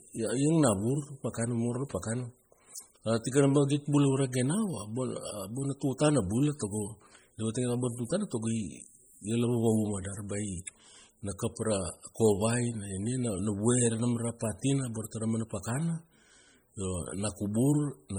i angna vur. Pakana, mongoro na pakana. A tikana magit bula ure ra ganau, a bona tutana bula tago, di vatang ia bea bona tutana tago i, i la vavauma. Dari bea i, na kap ra kovai, na ien ia na vue ra nam ra patina abara tara mana pakana, io na kubur na